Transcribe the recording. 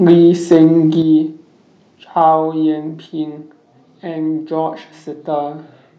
Lee Seng Gee Chow Yian Ping and George Sita